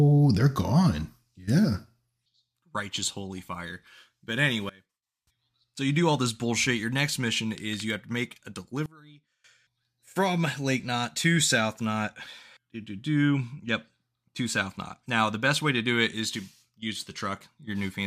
they're gone. Yeah. Righteous holy fire. But anyway, so you do all this bullshit. Your next mission is you have to make a delivery from Lake Knot to South Knot. Do do do. Yep. To South Knot. Now the best way to do it is to use the truck, your new fancy